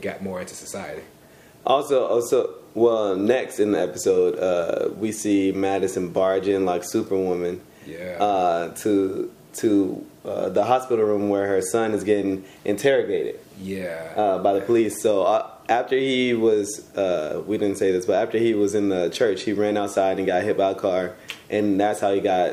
got more into society. Also, also, well, next in the episode, uh, we see Madison barging like Superwoman yeah. Uh, to to uh, the hospital room where her son is getting interrogated. Yeah. Uh, by the police. So uh, after he was uh, we didn't say this but after he was in the church he ran outside and got hit by a car and that's how he got